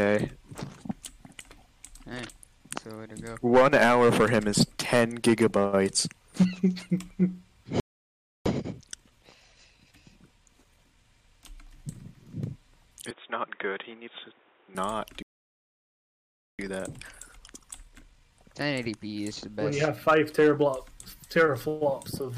Alright, so way to go. One hour for him is 10 gigabytes. it's not good. He needs to not do that. 1080p is the best. When you have five terablo- teraflops of